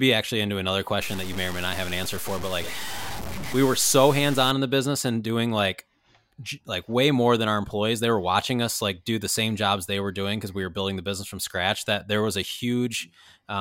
be actually into another question that you may or may not have an answer for, but like we were so hands on in the business and doing like like way more than our employees. They were watching us like do the same jobs they were doing because we were building the business from scratch. That there was a huge,